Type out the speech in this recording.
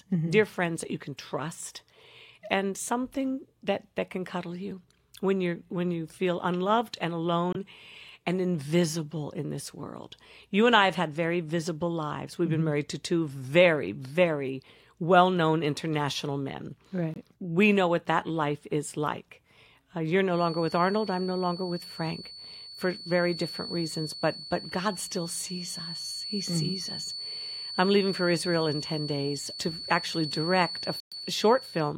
mm-hmm. dear friends that you can trust, and something that that can cuddle you when you're when you feel unloved and alone and invisible in this world. You and I have had very visible lives. We've been mm-hmm. married to two very, very well known international men. Right. We know what that life is like. Uh, you're no longer with Arnold, I'm no longer with Frank for very different reasons, but but God still sees us. He mm-hmm. sees us. I'm leaving for Israel in 10 days to actually direct a short film